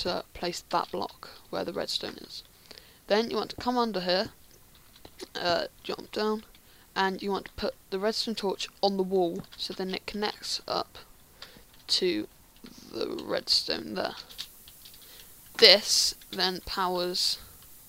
to place that block where the redstone is. Then you want to come under here, uh, jump down, and you want to put the redstone torch on the wall so then it connects up to the redstone there. This then powers